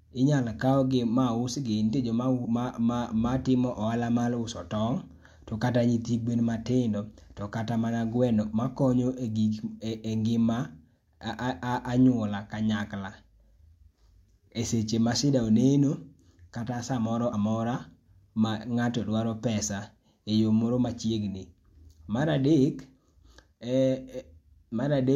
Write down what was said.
inyalo kau gi ma usgi nitie jo ma timo ohala mar uso tong' to kata ma na nyithi gweno matindo, to kata mana gweno ma konyo e gik e ngima ma anyuola kanyakla e seche ma shida oneno kata sa moro mora ma ng'ato dwaro pesa e yo moro machiegni .Mar adek ,e mar adek